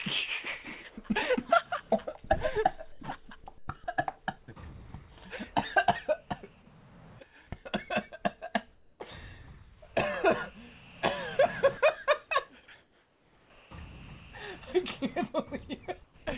I can't believe it.